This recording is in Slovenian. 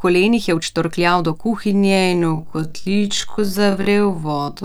kolenih je odštorkljal do kuhinje in v kotličku zavrel vodo